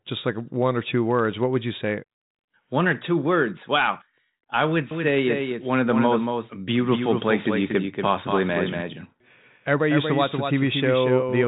just like one or two words what would you say one or two words wow i would say it's one of the most beautiful places you could possibly imagine. Everybody used to watch the TV show The